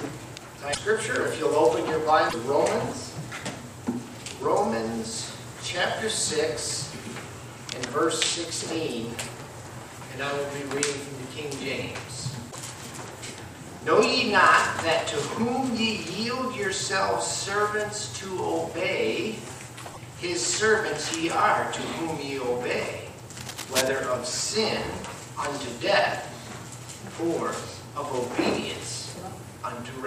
time scripture. If you'll open your Bibles Romans, Romans chapter 6 and verse 16, and I will be reading from the King James. Know ye not that to whom ye yield yourselves servants to obey, his servants ye are to whom ye obey, whether of sin unto death, or of obedience to